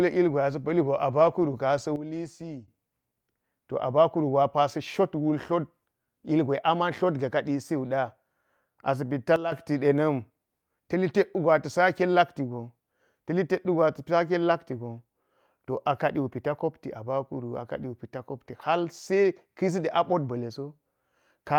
wule ngwe abakuru ka̱n asa wulisi. To a bakuru go a sa̱ shot wul tlot ilgwe a man tlot ga̱ kadi wu ɗa to apa sa̱ shot a sa̱ pi to lakli ɗe na̱m ta̱ li tet wugo ata sa kol lat gon ta̱ litet wugo atz. Sa ket talati gon. To a kadi wu pita kopti abakuru wum, “halse ka̱” yisi ɗe atlot ba̱le so